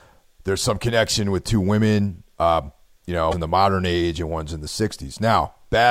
there's some connection with two women. Um, you know, in the modern age and one's in the '60s. Now, bad